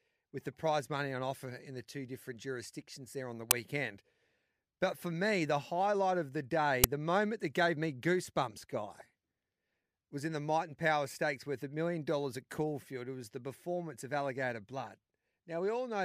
with the prize money on offer in the two different jurisdictions there on the weekend. But for me, the highlight of the day, the moment that gave me goosebumps, guy, was in the Might and Power Stakes worth a million dollars at Caulfield. It was the performance of Alligator Blood. Now, we all know